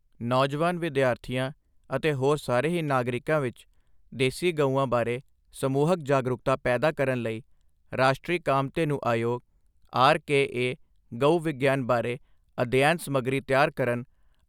ਨੌਜਵਾਨ ਵਿਦਿਆਰਥੀਆਂ ਅਤੇ ਹੋਰ ਸਾਰੇ ਹੀ ਨਾਗਰਿਕਾਂ ਵਿਚ ਦੇਸੀ ਗਊਆਂ ਬਾਰੇ ਸਮੂਹਕ ਜਾਗਰੂਕਤਾ ਪੈਦਾ ਕਰਨ ਲਈ ਰਾਸ਼ਟਰੀ ਕਾਮਧੇਨੂ ਆਯੋਗ ਆਰਕੇਏ ਗਊ ਵਿਗਿਆਨ ਬਾਰੇ ਅਧਿਐਨ ਸਮੱਗਰੀ ਤਿਆਰ ਕਰਨ